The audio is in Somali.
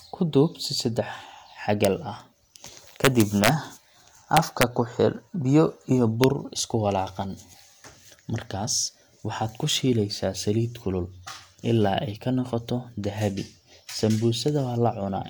ku duub si saddex-xagal ah, kadibna afka ku xidh biyo iyo bur isku walaaqan. Markaas waxaad ku shiilaysaa saliid kulul ilaa ay ka noqoto dahabi. Sambuusada waa la cunaa